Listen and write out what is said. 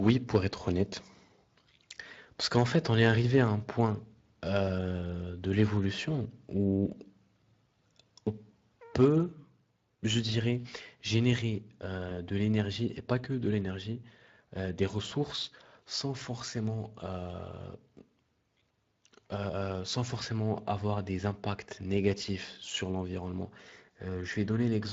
oui, pour être honnête. Parce qu'en fait, on est arrivé à un point euh, de l'évolution où on peut je dirais, générer euh, de l'énergie, et pas que de l'énergie, euh, des ressources sans forcément, euh, euh, euh, sans forcément avoir des impacts négatifs sur l'environnement. Euh, je vais donner